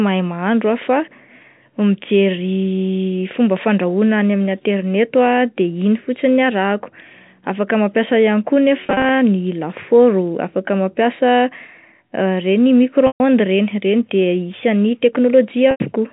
mahay mahadro aho fa mijery fomba fandrahoana any amin'ny aterineto aho de iny fotsiny no arahako, afaka mampiasa ihany koa nefa ny lafaoro, afaka mampiasa ireny micro-onde ireny, ireny de isan'ny teknôlojia avokoa.